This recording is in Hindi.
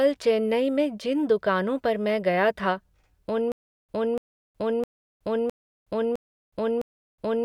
कल चेन्नई में जिन दुकानों पर मैं गया था, उनमें शर्ट